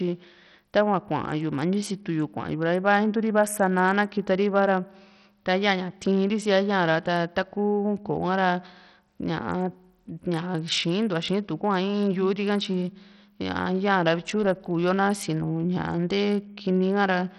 tyi tahua kuayu mañu situ yu kuayu ra iva inturi iva sá´na na kitari iva ra ta yaa tii ri síaa yo yaa ra taku koo ha ra ñaa ñá xii´ntua xii tu kua in yu´u ri ha tyi ña ya´ra vityu kuu´yo na sinu ña ntee kiní ha´ra